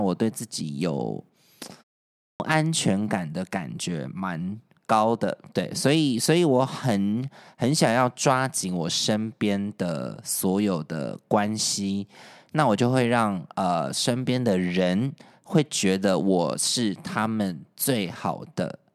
我对自己有不安全感的感觉蛮高的，对，所以所以我很很想要抓紧我身边的所有的关系，那我就会让呃身边的人会觉得我是他们最好的